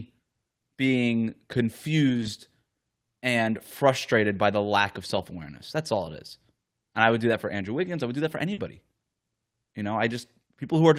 being confused and frustrated by the lack of self awareness. That's all it is. And I would do that for Andrew Wiggins. I would do that for anybody. You know, I just people who are